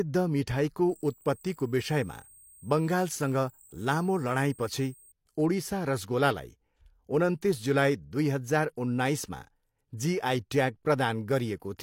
मिठाईको उत्पत्तिको विषयमा बङ्गालसँग लामो लडाइँपछि ओडिसा रसगोलालाई उनन्तिस जुलाई, दुई हजार उन्नाइसमा जिआई ट्याग प्रदान गरिएको